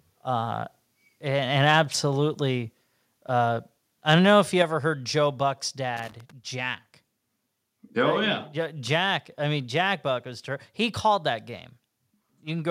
Uh, and, and absolutely. Uh, I don't know if you ever heard Joe Buck's dad, Jack. Oh right? yeah, Jack. I mean, Jack Buck was. Ter- he called that game. You can go